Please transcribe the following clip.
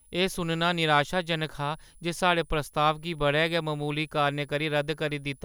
एह् सुनना निराशाजनक हा जे साढ़े प्रस्ताव गी बड़े गै ममूली कारणें करी रद्द करी दित्ता